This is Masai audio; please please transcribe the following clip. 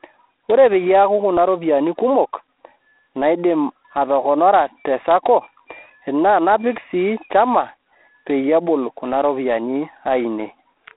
Ore peyie eku kuna ropiyaiani kumok, naidim atokonora te Sacco, enaa napik sii chama ,peyie ebul kuna ropiyiani ainei.